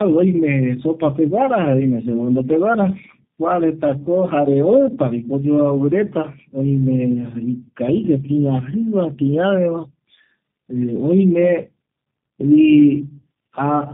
oime sopa peguara jare oime segundo peguara kua retako jare opavi oyoavƚ reta, oime ikavigue tiajƚva, tiaveva, oime